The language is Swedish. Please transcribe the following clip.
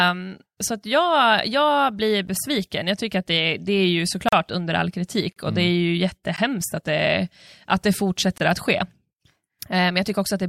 så att jag, jag blir besviken. Jag tycker att det, det är ju såklart under all kritik och mm. det är ju jättehemskt att det, att det fortsätter att ske. Men ehm, jag tycker också att det är